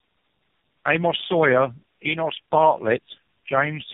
Amos Sawyer, Enos Bartlett, James C.